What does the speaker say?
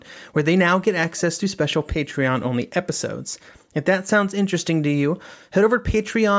where they now get access to special Patreon only episodes. If that sounds interesting to you, head over to